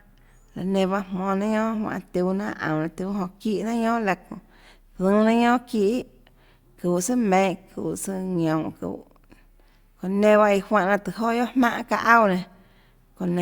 nenã bahâ jmónâ jnanhà guiónà juánhã tiúâ jnanhà aunå tiúâ jonã çíhã jnanhà guiónà laãçónhã zoúnâ jnanhà guionà çíhãn çuhå sùà meinhâ çuhå søã ñounhå çuhå çounã nenã bahâ lùã juánhã tùhå joà guiohàjmaùnhà guiohà çaâ aunà nenãçounã